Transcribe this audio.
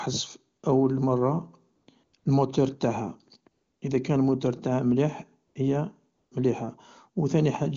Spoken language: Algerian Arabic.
تفحص أول مرة الموتور تاعها، إذا كان الموتور تاعها مليح هي مليحة ، و ثاني حاجة